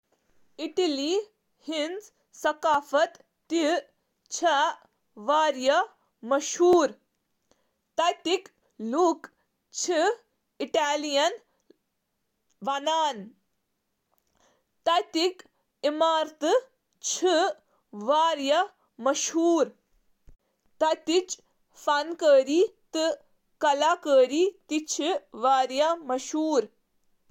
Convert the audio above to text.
بنگلہ دیشُک ثقافت چُھ متنوع تہٕ چُھ متعدد تٲریخی دورن ہنٛد اثر و رسوخچ عکاسی کران: مذہب، صنفی کردار کھین ،بنگلہ دیشچ ثقافت چِھ بنگال خطہٕ کس ثقافتس سۭتۍ گہرائی سۭتۍ جُڑتھ۔ بنیٲدی طورس پیٹھ چُھ بنگالی ثقافت بنگلہ دیش کہِ ثقافتُک حوالہٕ دِوان۔